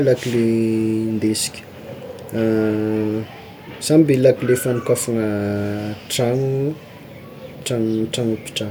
lakile indesiko samby lakile fagnokafana tragno tragno hipetrahako